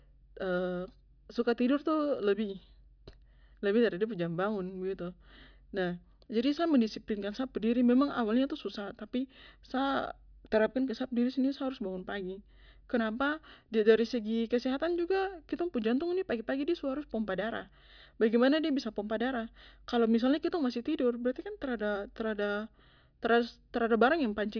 suka tidur tuh lebih, lebih dari de pu jam bangun begitu nah jadi sa mendisiplinkan sa pu diri memang awalnya itu susah tapi sa terapkan ke sapu diri sendiri sa harus bangun pagi kenapa dari segi kesehatan juga kitong pu jantung ini pagi pagi de su harus pompa darah bagaimana de bisa pompa darah kalo misalnya kitong masih tidur berartikan trada trada trada barang yang pancing